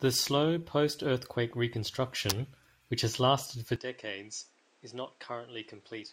The slow post-earthquake reconstruction, which has lasted for decades, is not currently completed.